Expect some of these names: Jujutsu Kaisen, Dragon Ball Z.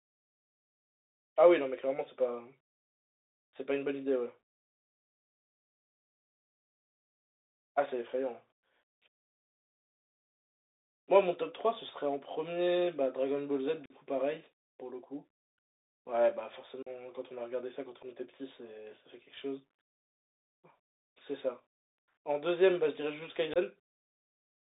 Ah oui, non, mais clairement, c'est pas. C'est pas une bonne idée, ouais. Ah, c'est effrayant. Moi, mon top 3 ce serait en premier bah, Dragon Ball Z, du coup, pareil, pour le coup. Ouais, bah forcément, quand on a regardé ça quand on était petit, c'est- ça fait quelque chose. C'est ça. En deuxième, bah, je dirais Jujutsu Kaisen.